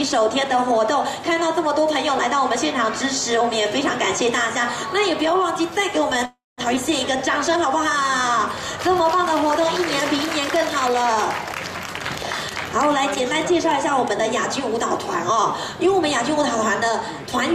首天的活动，看到这么多朋友来到我们现场支持，我们也非常感谢大家。那也不要忘记再给我们桃县一个掌声，好不好？这么棒的活动，一年比一年更好了。好，来简单介绍一下我们的雅居舞蹈团哦，因为我们雅居舞蹈团的团